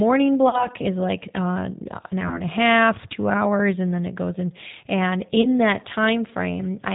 morning block is like uh, an hour and a half, two hours, and then it goes in. And in that time frame, I